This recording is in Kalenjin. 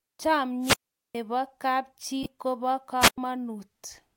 chamiet nebo kap chii kobo kamangut